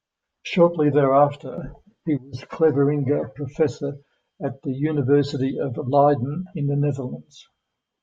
Shortly thereafter, he was Cleveringa Professor at the University of Leiden in the Netherlands.